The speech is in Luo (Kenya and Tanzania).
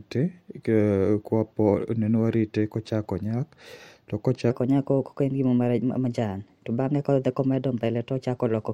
kwapon, nene warite kochako nyak. To kochako nyak koka en gima majan, to beng'e komedo mbele tochako loko